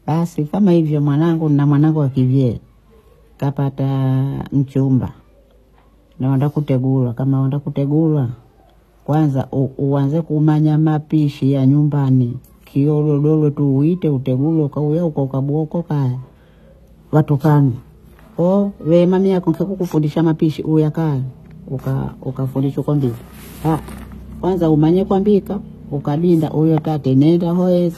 basi kama hivyo mwanangu, nina mwanangu wa kivyee kapataaa mchumba noenda kutegulwa kama wenda kutegulwa kwanza u- uanze kumanya mapishi ya nyumbani kio holodolo uite utegulwe ukaolewe huko ukabuha huko kaya, watukanwa ko mami yako kakifundisha mapishi huya kaya u- ukafundishwa kwambiwa kwanza umanye kwambika ukabinda uukate miindaho hese